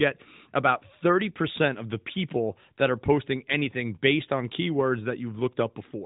get about thirty percent of the people that are posting anything based on keywords that you've looked up before,